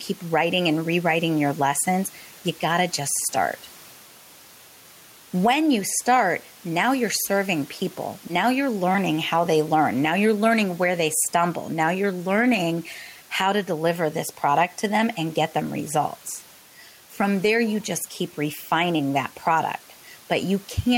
keep writing and rewriting your lessons. You got to just start when you start, now you're serving people. Now you're learning how they learn. Now you're learning where they stumble. Now you're learning how to deliver this product to them and get them results. From there, you just keep refining that product, but you can't